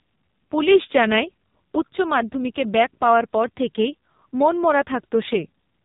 police জানায় উচ্চ মাধ্যমিকে ব্যাক পাওয়ার পর থেকেই মনমরা থাকত সে